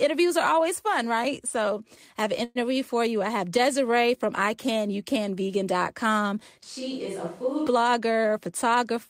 interviews are always fun, right? So I have an interview for you. I have Desiree from ICanYouCanVegan.com. She is a food blogger, photographer,